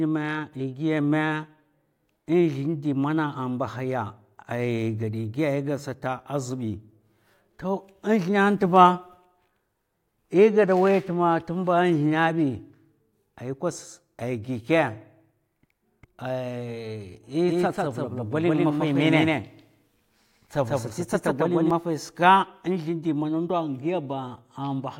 mè a giya mè in zlèn di mana a mbahaya a gada è giya a gadsa azbi toh nzlènè na tba è gada waya tma tma nzlènè bi ai kwas a gi mèka tsa tsavul ba gwali nga mènè tsavul sat è tsata gwali nga mafai ka nzlèn di man ndo giya ba a mbahana